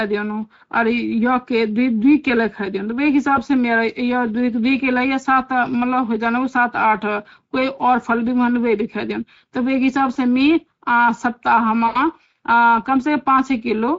द्यन्दु और द्वी केला खे द्यन्दु वे के हिसाब से में जान साथ आठ फल खे द्यन्दु वे के हिसाब से में सप्ताह माँ कम से कम पांच छे किलो